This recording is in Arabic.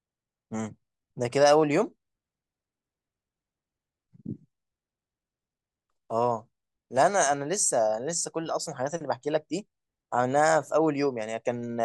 امم ده كده اول يوم اه لا انا انا لسه أنا لسه كل اصلا الحاجات اللي بحكي لك دي عملناها في اول يوم يعني كان